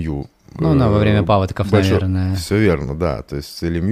Лемью? Ну, на во э, время паводков, большой... наверное. Все верно, да. То есть Лемью